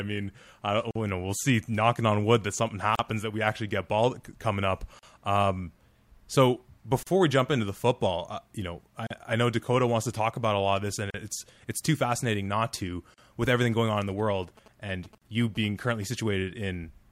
mean, I don't, oh, you know, we'll see. Knocking on wood that something happens that we actually get ball coming up. Um, so before we jump into the football, uh, you know, I, I know Dakota wants to talk about a lot of this, and it's it's too fascinating not to with everything going on in the world, and you being currently situated in